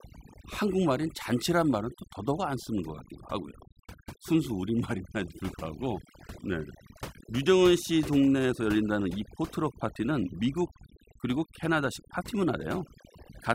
한국말인 잔치란 말은 또 더더욱 안 쓰는 것 같기도 하고요. 순수 우리말임에도 불구하고, 네. 류정은 씨 동네에서 열린다는 이 포트럭 파티는 미국 그리고 캐나다식 파티 문화래요. 같은